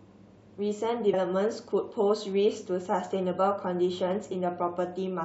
recent developments could pose risk to sustainable conditions in the property